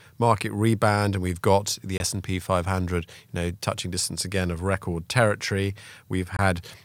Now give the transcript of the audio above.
market rebound, and we've got the S&P 500, you know, touching distance again of record territory. We've had